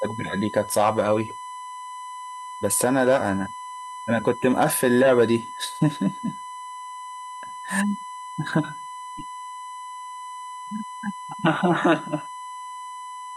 التتبيله دي كانت صعبة قوي بس انا لا انا انا كنت مقفل اللعبة دي